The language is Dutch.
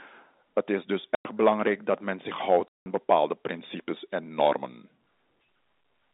Het is dus erg belangrijk dat men zich houdt bepaalde principes en normen.